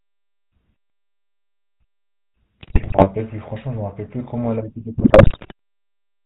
Je me rappelle plus, franchement, je me rappelle plus comment elle a été déclarée.